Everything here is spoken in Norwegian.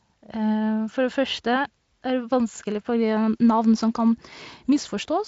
For det første er det vanskelig på grunn av navn som kan misforstås.